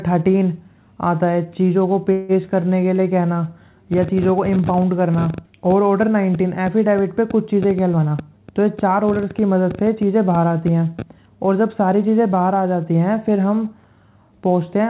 13 आता है चीज़ों को पेश करने के लिए कहना या चीज़ों को इम्पाउंड करना और ऑर्डर 19 एफिडेविट पे कुछ चीज़ें कहलवाना तो ये चार ऑर्डर्स की मदद से चीज़ें बाहर आती हैं और जब सारी चीज़ें बाहर आ जाती हैं फिर हम पहुँचते हैं